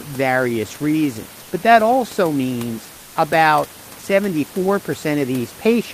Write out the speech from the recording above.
various reasons. But that also means about 74% of these